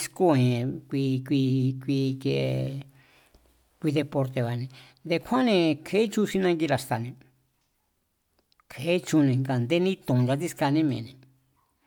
Kánískóo̱ji̱n, kui, kui ikiee, kui deporte̱ba̱ne̱. Nde̱kjuánne̱ kje̱echun xi nangira̱ xta̱ne̱ kje̱é chunne̱ nga a̱ndé to̱n nchatsískaní mi̱e̱ne̱,